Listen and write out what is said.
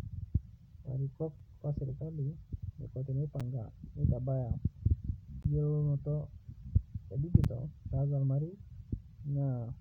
larikok oserikali neko teneipanga neitabaya yelounoto edigital tatua lmarei naa